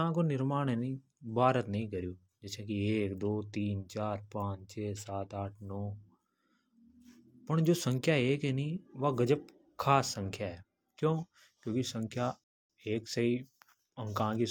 को निर्माण है नि भारत ने ही करयो। जस्या एक दो तीन चार पांच छ: सात आठ नौ फन जो संख्या एक है जो है नि वा बहुत खास संख्या है। एक गजब की संख्या। क्योंकि संख्या एक से ही अंका की